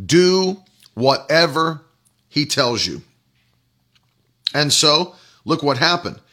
Do whatever he tells you. And so, look what happened.